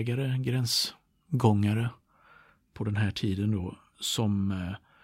gränsgångare på den här tiden då, som